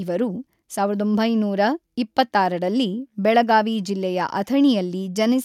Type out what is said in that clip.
ಇವರು ೧೯೨೬ರಲ್ಲಿ ಬೆಳಗಾವಿ ಜಿಲ್ಲೆಯ ಅಥಣಿಯಲ್ಲಿ